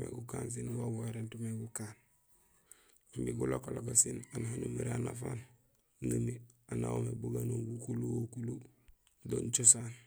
mé gukaan sin wan guwarénut mé gukaan imbi gulako lako sin aan ha numiré anafaan nami aan hahu umé buganol gukuluwo kulu do cosaan;